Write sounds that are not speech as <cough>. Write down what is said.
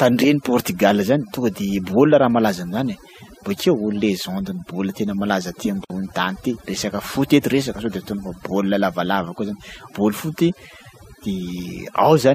mitandre ny Portugal zany tonga de baolina raha malaza am'zany e. Bakeo o- légenden'ny baolina tena malaza aty ambony tany ty resaka foot eto resaka sao de ataonao fa baolina lavalava koa zany, bôly foot dia <hesitation> ao zany